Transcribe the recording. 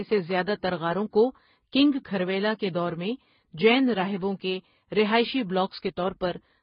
سے زیادہ تر غاروں کو کنگ کھرویلا کے دور میں جین راہبوں کے رہائشی بلاکس کے طور پر